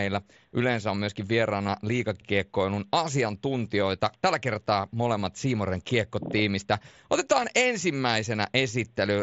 meillä yleensä on myöskin vieraana liikakiekkoilun asiantuntijoita. Tällä kertaa molemmat Siimoren kiekkotiimistä. Otetaan ensimmäisenä esittely